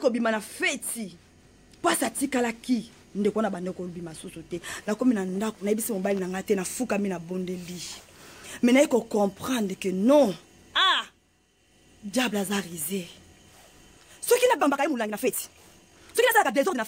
kobima na feti mpasi atikalaki ndeko na bandeko olobima susu te nakomi na ndako nayebisi mobali na ngai te nafukami nabondeli me naye kocomprendre ke non ah diable aza rise soki nabambaka ye molangi na feti soki nasalaka désordre na